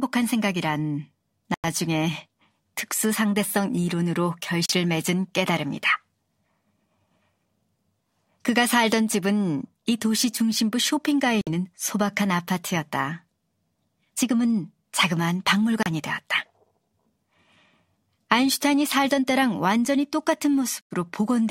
행복한 생각이란 나중에 특수상대성 이론으로 결실을 맺은 깨달음이다. 그가 살던 집은 이 도시 중심부 쇼핑가에 있는 소박한 아파트였다. 지금은 자그마한 박물관이 되었다. 아인슈타인이 살던 때랑 완전히 똑같은 모습으로 복원되어